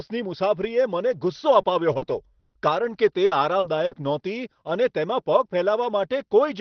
બસની મુસાફરીએ મને ગુસ્સો અપાવ્યો હતો, કારણ કે તે આરામદાયક નહોતી અને તેમાં પગ ફેલાવવા માટે કોઈ